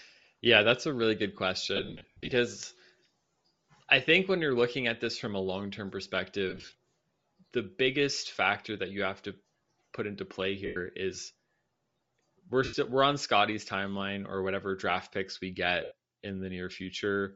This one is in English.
Yeah, that's a really good question because I think when you're looking at this from a long term perspective, the biggest factor that you have to put into play here is we're still we're on Scottie's timeline or whatever draft picks we get in the near future